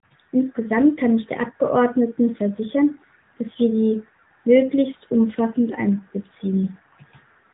Insgesamt kann ich der Abgeordneten versichern, dass wir die Nmöglichst umfassend einbeziehen.